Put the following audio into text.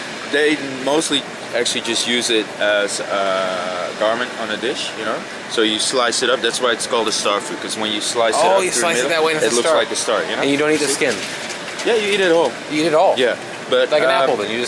they mostly actually just use it as a garment on a dish, you know? So you slice it up, that's why it's called a star fruit, because when you slice oh, it oh, you slice middle, it that way, it looks star. like a star, you know? And you don't eat the skin? Yeah, you eat it all. You eat it all? Yeah. But, like an um, apple, then you just